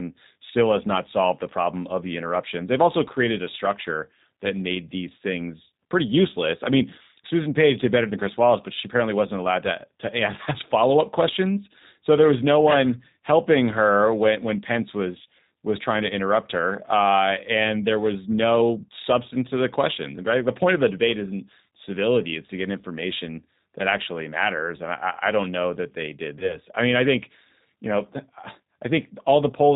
still has not solved the problem of the interruptions. They've also created a structure that made these things pretty useless. I mean, Susan Page did better than Chris Wallace, but she apparently wasn't allowed to, to ask follow up questions. So there was no one helping her when when Pence was was trying to interrupt her, uh, and there was no substance to the question. Right? The point of the debate isn't civility; it's to get information that actually matters. And I, I don't know that they did this. I mean, I think, you know, I think all the polling